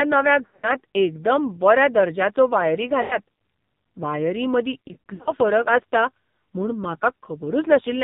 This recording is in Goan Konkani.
नव्या घरांत एकदम बऱ्या दर्ज्याचो वायरी घाल्यात. वायरीं मदीं इतलो फरक आसता म्हूण म्हाका खबरूच नाशिल्लें!